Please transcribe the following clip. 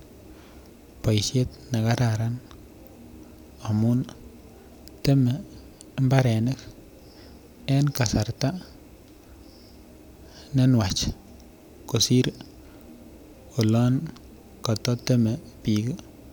boishet nekararan amun teme mbarenik en kasarta nenwach kosir olon kototeme biik